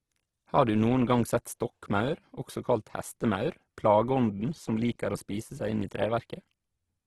Har du noen gang sett stokkmaur, også kalt hestemaur, plageånden som liker å spise seg inn i treverket?